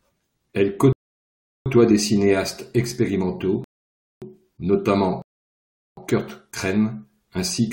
Elle côtoie des cinéastes expérimentaux, notamment Kurt Kren, ainsi que